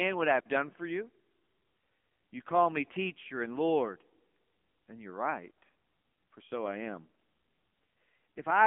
what I have done for you? You call me teacher and Lord, and you're right, for so I am. If I